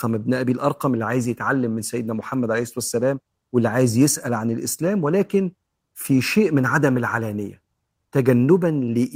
ابن ابي الارقم اللي عايز يتعلم من سيدنا محمد عليه الصلاه والسلام واللي عايز يسال عن الاسلام ولكن في شيء من عدم العلانيه تجنبا